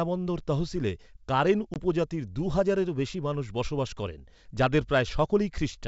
মায়াবন্দর তহশিলে কারেন উপজাতির দুই হাজারেরও বেশি মানুষ বসবাস করেন, যাদের প্রায় সকলেই খ্রীস্টান।